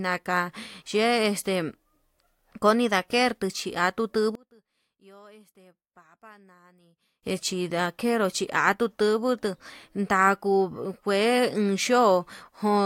naka yee este koni ndakertu chi ha tutuvutu iho este papa nani, echindakenru chi atuu ndubutu ndaku kue uun yo'o